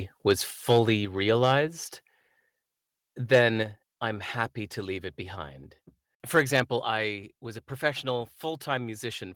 was fully realized, then I'm happy to leave it behind. For example, I was a professional full time musician